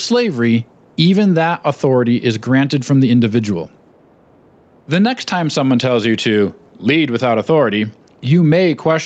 slavery, even that authority is granted from the individual. The next time someone tells you to lead without authority, you may question